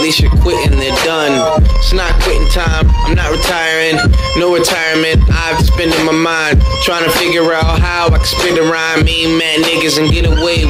they should quit and they're done. It's not quitting time, I'm not retiring, no retirement. I've been in my mind, trying to figure out how I can spin around mean mad niggas and get away